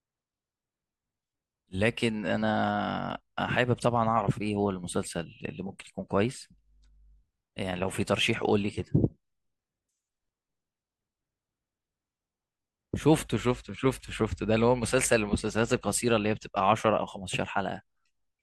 لكن انا حابب طبعا اعرف ايه هو المسلسل اللي ممكن يكون كويس يعني لو في ترشيح قول لي كده شفته شفته شفته شفته ده اللي هو مسلسل المسلسلات القصيرة اللي هي بتبقى 10 او 15 حلقة